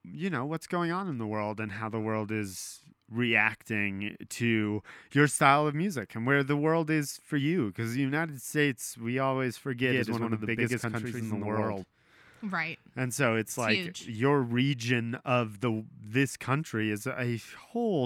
sure. you know what's going on in the world and how the world is reacting to your style of music and where the world is for you because the united states we always forget is one of the biggest countries in the world right and so it's, it's like huge. your region of the this country is a whole